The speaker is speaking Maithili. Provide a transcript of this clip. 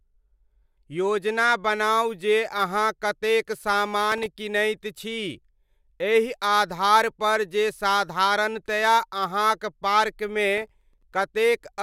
योजना बनाउ जे अहाँ कतेक सामान कीनैत छी, एहि आधारपर जे साधारणतया अहाँक पार्कमे कतेक